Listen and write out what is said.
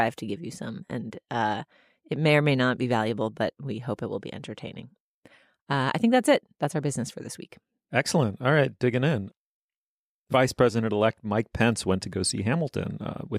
to give you some. And uh, it may or may not be valuable, but we hope it will be entertaining. Uh, I think that's it. That's our business for this week. Excellent. All right, digging in. Vice President elect Mike Pence went to go see Hamilton uh, with